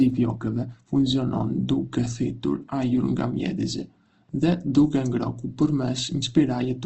i flokëve funksionon duke thithur ajër nga mjedisi dhe duke e ngrohur përmes një spiraleje